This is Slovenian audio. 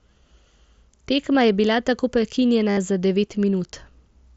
Tekma je bila tako prekinjena za devet minut.